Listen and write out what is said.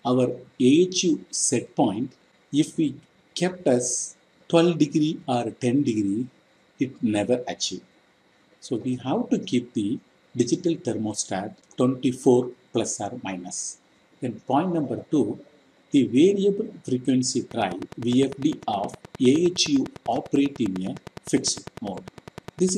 our AHU set point if we kept as 12 degree or 10 degree it never achieved. So we have to keep the digital thermostat 24 plus or minus. Then point number 2 the variable frequency drive VFD of AHU operate in a fixed mode. This